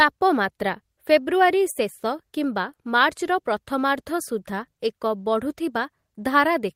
ତାପମାତ୍ରା, ଫେବୃଆରୀ ଶେଷ କିମ୍ବା ମାର୍ଚ୍ଚର ପ୍ରଥମାର୍ଦ୍ଧ ସୁଦ୍ଧା ଏକ ବଢ଼ୁଥିବା ଧାରା